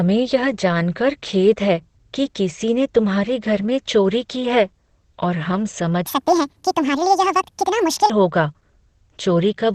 हमें यह जानकर खेद है कि किसी ने तुम्हारे घर में चोरी की है और हम समझ सकते हैं कि तुम्हारे लिए यह वक्त कितना मुश्किल होगा। चोरी कब